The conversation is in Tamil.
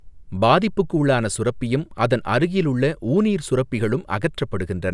பாதிப்புக்குள்ளான சுரப்பியும் அதன் அருகிலுள்ள ஊநீர் சுரப்பிகளும் அகற்றப்படுகின்றன.